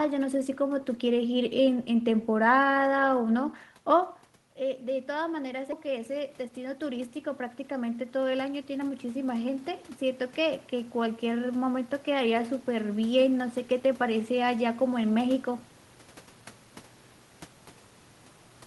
yo no sé si como tú quieres ir en, en temporada o no, o eh, de todas maneras que ese destino turístico prácticamente todo el año tiene muchísima gente. Siento que, que cualquier momento quedaría súper bien, no sé qué te parece allá como en México.